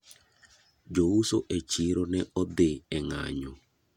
Jo uso e chiro ne odhi e ng'anyo.